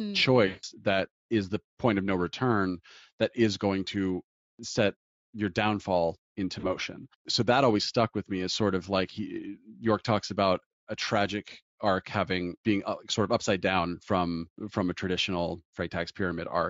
hmm. choice that is the point of no return that is going to set your downfall into motion. So that always stuck with me as sort of like he, Yorke talks about a tragic arc having being sort of upside down from from a traditional Freytag's pyramid arc